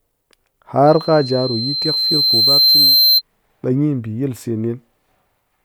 har kɨ ha dim ru yi tekfir po bap jini ɓe gyi mbi yilse, ɓe ha sisayil nen nkin nkin